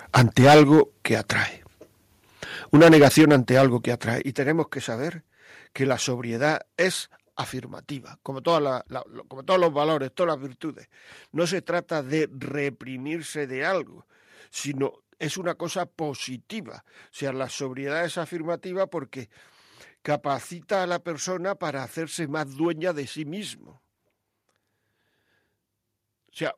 ante algo que atrae. Una negación ante algo que atrae. Y tenemos que saber que la sobriedad es afirmativa, como, como todos los valores, todas las virtudes. No se trata de reprimirse de algo, sino es una cosa positiva. O sea, la sobriedad es afirmativa porque capacita a la persona para hacerse más dueña de sí mismo. O sea,